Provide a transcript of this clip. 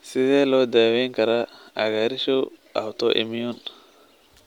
Sidee loo daweyn karaa cagaarshow autoimmune?